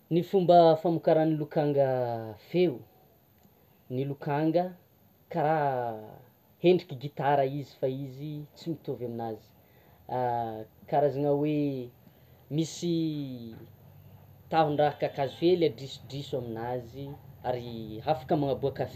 Ny fomba famokaran'ny lokanga feo, ny lokanga kara hendrika gitara izy fa izy tsy mitovy aminazy, karazana hoe misy tahon-draha kakazo hely adrisodriso aminazy ary hafaka manaboka